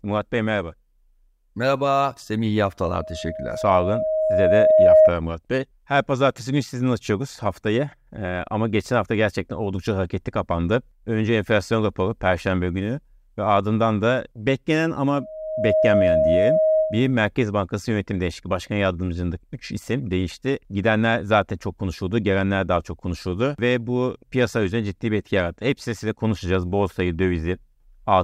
Murat Bey merhaba. Merhaba, Semih iyi haftalar, teşekkürler. Sağ olun. Size de iyi haftalar Murat Bey. Her pazartesi günü sizinle açıyoruz haftayı. Ee, ama geçen hafta gerçekten oldukça hareketli kapandı. Önce enflasyon raporu Perşembe günü ve ardından da beklenen ama beklenmeyen diyelim bir Merkez Bankası yönetim değişikliği. Başkan yardımcılığında 3 isim değişti. Gidenler zaten çok konuşuldu. Gelenler daha çok konuşuldu. Ve bu piyasa üzerine ciddi bir etki yarattı. Hepsini size konuşacağız. Borsayı, dövizi,